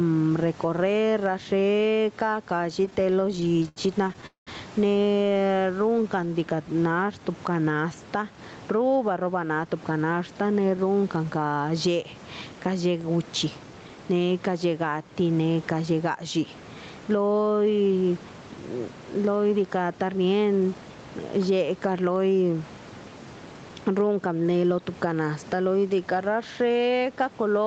recorrer axt xeka ka llite lo lli bichina ner runkan nika na axt to kanasta ruba ruba na to kanaxta ne runkan kan ka lle ka lle guchi ne kalle gati nekalli galli loi loi diikaꞌ tarnie lle karloi runkan ne lo kana asta loi diikaꞌ laxe ka kolor